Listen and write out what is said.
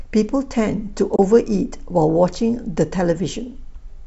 people tend to over eat while watching the television